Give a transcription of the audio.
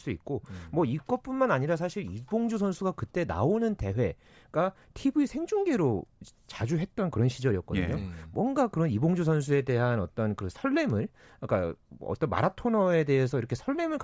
수 있고 음. 뭐 이것뿐만 아니라 사실 이봉주 선수가 그때 나오는 대회가 TV 생중계로 자주 했던 그런 시절이었거든요. 예. 뭔가 그런 이봉주 선수에 대한 어떤 그 설렘을 그러니까 어떤 마라토너에 대해서 이렇게 설렘을